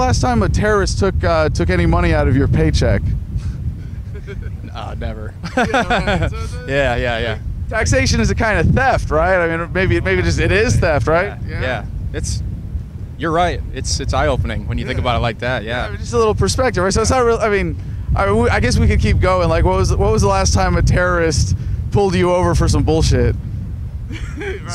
last time a terrorist took uh, took any money out of your paycheck? Uh, never. yeah, yeah, yeah. taxation is a kind of theft, right? I mean, maybe maybe just it is theft, right? Yeah. yeah. yeah. It's you're right. It's it's eye opening when you yeah. think about it like that. Yeah. yeah. Just a little perspective, right? So it's not really. I mean, I, I guess we could keep going. Like, what was what was the last time a terrorist pulled you over for some bullshit? right.